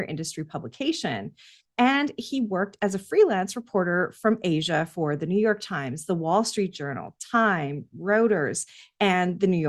industry publication. And he worked as a freelance reporter from Asia for the New York Times, the Wall Street Journal, Time, Reuters, and the New